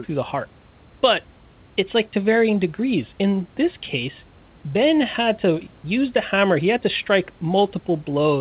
through the heart. But it's like to varying degrees. In this case, Ben had to use the hammer, he had to strike multiple blows